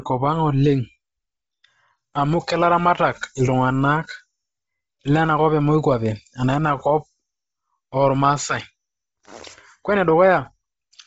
tenkop ang' amu kelaramatak ltung'anak lenakop emoikuapei ormasaai. Ore dukuya na